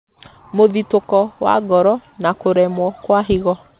mũthitũko wa ngoro, na kũremwo kwa higo